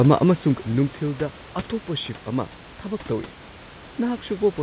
ꯑꯃ ꯑꯃꯁꯨꯡ ꯅꯨꯡꯊꯤꯜꯗ ꯑꯇꯣꯞꯄ ꯁꯤꯐꯠ ꯑꯃ ꯊꯕꯛ ꯇꯧꯋꯤ! ꯅꯍꯥꯛ ꯁꯨꯛꯄꯣ